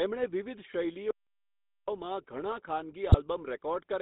તેમણે વિવિધ શૈલીઓ ભાષાઓમાં ઘણા ખાનગી આલ્બમ રેકોર્ડ